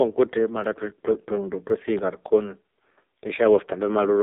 kwetre mara twe nndo twe siika rikoni yeshaawa ftanda maruamoto